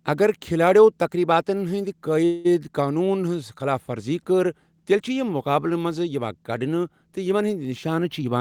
اگر کھلاڑٮ۪و تقریٖباتن ہٕنٛدۍ قٲیدٕ قونوٗنن ہٕنٛز خلاف ورزی کٔر، تیٚلہِ چھِ یِم مُقابلہٕ منٛز یِوان کڑنہٕ تہٕ یِمن ہٕنٛدۍ نشانہٕ چھِ یِوان